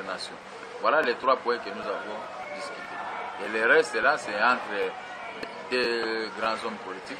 nation. Voilà les trois points que nous avons discutés. Et le reste là, c'est entre des grands hommes politiques.